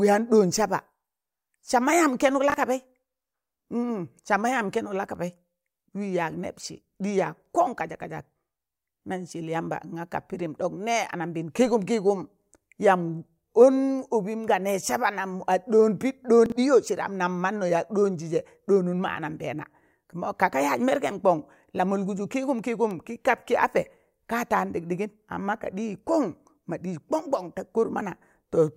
yaan ɗọọn saba, sama yamb kenek la kabeị, n sama yamb kenụk la kabeị wị yaag nebsị ɗịyị yaag kọn kazak kazak, nan sel yamba naa ka pịdịm ɗọk ne anamben ya kịịgụm kịịgụm, yamb ọn ọbịn ga neez saba nam mọ ad pịd ɗọọn ɗịyọ, sịdam nam mannọ yaag ɗoonzị se ɗọọnnụm ma anambeena mọ kaka yaaz mergem kọn la mọlgọzụ kịịgụm kịịgụm kị keb ki ape ka taan ɗịkɗịgịm amma ka ɗịyị kọn ma ɗịịz kọn kọn da kọr mana to ka ɗịyị kọn ma ɗịịz kọnkọn da kọr mana to